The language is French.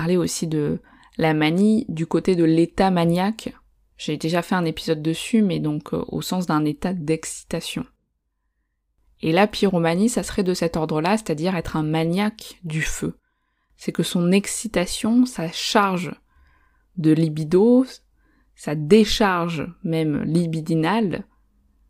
parler aussi de la manie du côté de l'état maniaque. J'ai déjà fait un épisode dessus, mais donc euh, au sens d'un état d'excitation. Et la pyromanie, ça serait de cet ordre-là, c'est-à-dire être un maniaque du feu. C'est que son excitation, sa charge de libido, sa décharge même libidinale,